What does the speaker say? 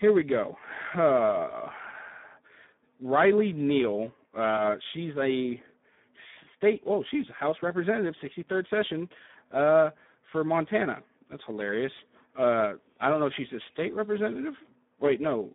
here we go. Uh, Riley Neal, uh, she's a state, well, she's a House Representative, 63rd session uh, for Montana. That's hilarious. Uh, I don't know if she's a state representative. Wait, no,